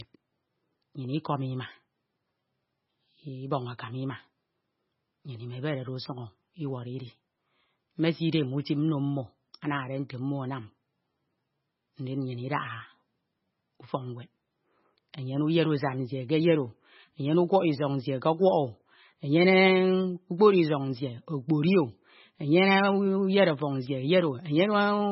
nnyin ikom e ima, nnyin ibọñ akam ima, nnyin iberede usuñ iworo idi, mmesideme utim o nno mmo anade nte mmo anam, ndin nnyin idakha ufọk nwed. Enyene uyed usan nsie ekeyedo, enyene isọñ nsie eke kpori o, enyene uyed ọfọñ nsie eyed o, enyene